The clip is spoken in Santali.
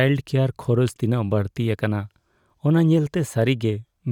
ᱪᱟᱭᱤᱞᱰ ᱠᱮᱭᱟᱨ ᱠᱷᱚᱨᱚᱪ ᱛᱤᱱᱟᱹᱜ ᱵᱟᱹᱲᱛᱤ ᱟᱠᱟᱱᱟ ᱚᱱᱟ ᱧᱮᱞᱛᱮ ᱥᱟᱹᱨᱤᱜᱮ